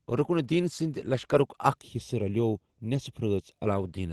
رٗکن الدین سٕنٛد لشکرُک اکھ حصہ رلِیوو نٮ۪صٕف رٲژ علاؤالدینس